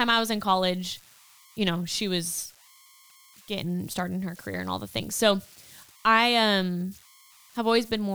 I was in college, you know, she was getting starting her career and all the things. So I um have always been more